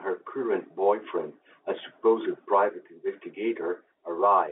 her current boyfriend, a supposed "private investigator", arrive.